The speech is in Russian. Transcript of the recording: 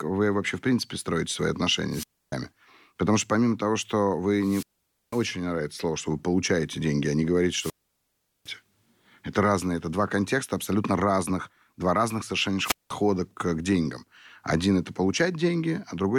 вы вообще в принципе строите свои отношения деньгами. Потому что помимо того, что вы... очень нравится слово, что вы получаете деньги, а не говорите, Это разные, это два контекста абсолютно разных, два разных совершеннейших подхода к, к деньгам. Один это получать деньги, а другой